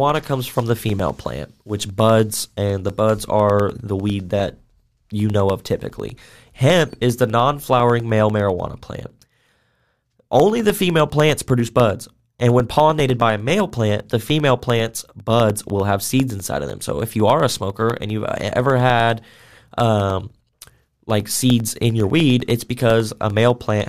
comes from the female plant, which buds, and the buds are the weed that you know of typically. Hemp is the non flowering male marijuana plant. Only the female plants produce buds. And when pollinated by a male plant, the female plant's buds will have seeds inside of them. So if you are a smoker and you've ever had um, like seeds in your weed, it's because a male plant